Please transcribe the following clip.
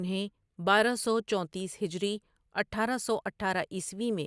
انہیں بارہ سو چونتیس ہجری اٹھارہ سو اٹھارہ عیسوی میں